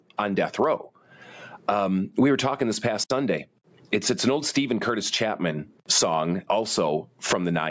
on death row. Um, we were talking this past Sunday. It's, it's an old Steven Curtis Chapman song, also from the